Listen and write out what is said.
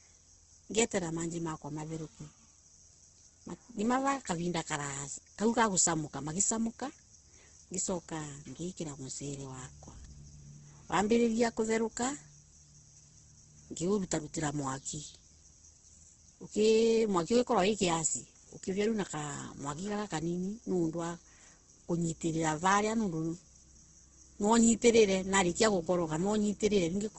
Ngieterera maji makwa matheruka ngimava kavida kalasa ka gusamuka magisamuka ngisoka ngikela musele wakwa wambililia kutheruka ngiwerutira mwaki mwaki ugekorwa wi kiasi ukivia na kamwaki